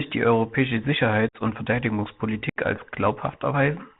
sich die europäische Sicherheits- und Verteidigungspolitik als glaubhaft erweisen?